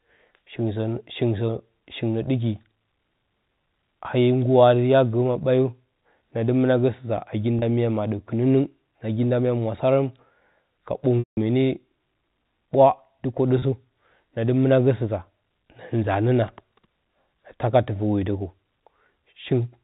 shingɨn shingɨn sə shingɨn nə ɗɨki, a hye ngguwo adɨ hya gə ma ɓaayo, nadɨ mina gə sɨsa, nagi nda mya maɗə kɨnɨnɨng, nagi nda mya mwasaram ka ɓəngtə mee nee ɓwa dɨ koɗəsə, na dɨ mɨna gə sɨsa na nzaa nəna, a taka tɨfə wetə kəw, shingɨn.